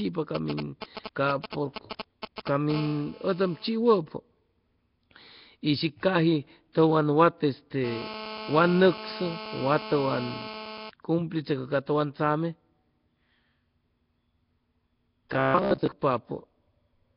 chipa ca min ʉd ʉm chiwʉpʉ y shi caji tʉwan wat este wa nʉcsʉ wa ʉwan cumplichʉcʉ ca tʉwan tzame ca maʉchʉcpapʉ